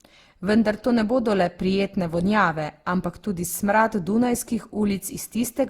Vendar to ne bodo le prijetne vonjave, ampak tudi smrad dunajskih ulic iz tistega